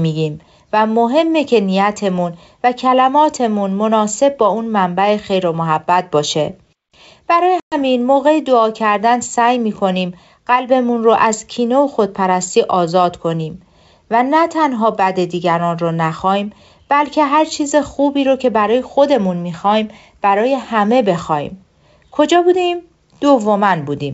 میگیم و مهمه که نیتمون و کلماتمون مناسب با اون منبع خیر و محبت باشه. برای همین موقع دعا کردن سعی میکنیم. قلبمون رو از کینه و خودپرستی آزاد کنیم و نه تنها بد دیگران رو نخوایم بلکه هر چیز خوبی رو که برای خودمون میخوایم برای همه بخوایم کجا بودیم دوما بودیم